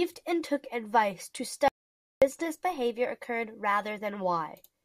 and took advice to study business behaviour occurred rather than why.